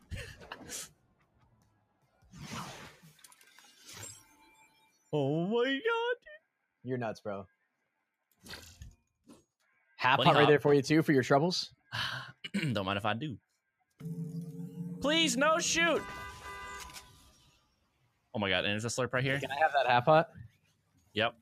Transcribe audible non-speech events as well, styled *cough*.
*laughs* oh my god. Dude. You're nuts, bro. Half pot right there for you too for your troubles. *clears throat* Don't mind if I do. Please, no shoot. Oh my god, and there's a slurp right here. Can I have that half hut? Yep.